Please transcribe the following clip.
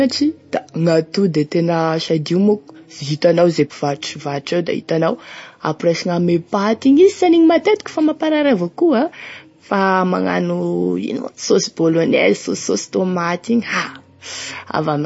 mpianatryda gn'atody e tena aaa sady io moko hitanao ze mpivarotry; mpivarotry eo da hitanao, ampiraisigny ame paty igny sy anigny matetiky fa mamparary avao koa fa magnano ino moa saosy bolognaise saosy sauce tomate igny a avy amin'ny